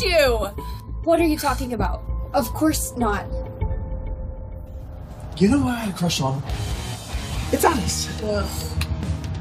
you? What are you talking about? Of course not. You know who I had a crush on? It's Alice. Ugh.